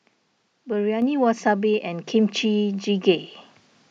Biryani Wasabi and Kimchi Jjigae